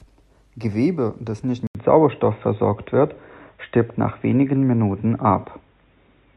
Gewebe, das nicht mit Sauerstoff versorgt wird, stirbt nach wenigen Minuten ab.